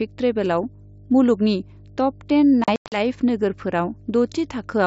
ट्रेभेलआव मुलुगनि top ten nightlife नोगोरफोराव द'थि थाखोआव